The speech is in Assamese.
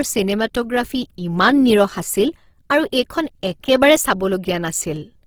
চিনেমাট'গ্ৰাফী ইমান নীৰস আছিল আৰু এইখন একেবাৰে চাবলগীয়া নাছিল।